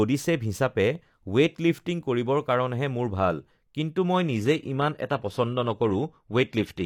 body shape হিচাপে weight lifting কৰিবৰ কাৰণেহে মোৰ ভাল কিন্তু মই নিজে ইমান এটা পচন্দ নকৰোঁ ৱেইটলিফ্টিং